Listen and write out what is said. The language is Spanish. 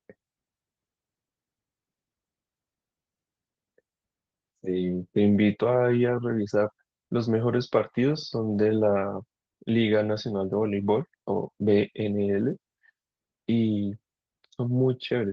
Sí, te invito ahí a revisar. Los mejores partidos son de la Liga Nacional de Voleibol o BNL y son muy chéveres.